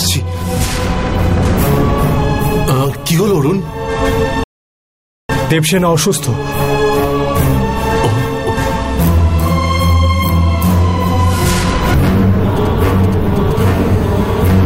আসছি কি হলো অরুণ দেবসেনা অসুস্থ